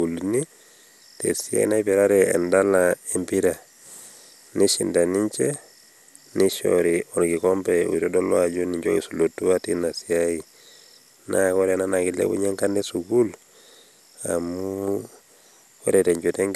sukuulini te siai naipirare endala empira, nishinda ninje nishori orkikombe oitodolu ajo ninje oisulutua tina siai. Naa ore ena naake ilepunye enkarna e sukuul amu ore te nchoto